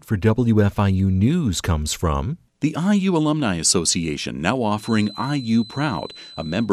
for WFIU News comes from the IU Alumni Association, now offering IU Proud, a member